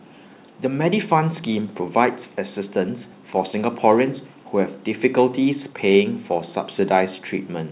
the Medifund scheme provides assistance for Singaporeans who have difficulties paying for subsidized treatment